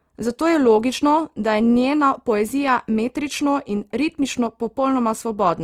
Zato je logično, da je njena poezija metrično in ritmično popolnoma svobodna.